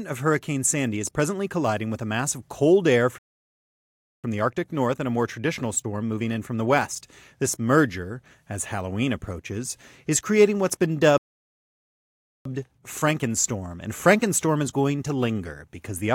of Hurricane Sandy is presently colliding with a mass of cold air from the Arctic north and a more traditional storm moving in from the west. This merger, as Halloween approaches, is creating what's been dubbed Frankenstorm, and Frankenstorm is going to linger because the